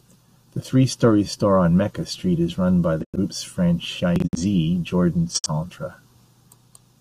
The three-storey store on Mecca Street is run by the group's franchisee Jordan Centre.